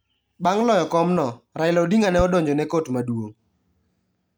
Bang ' loyo komno, Raila Odinga ne odonjo ne Kot Maduong.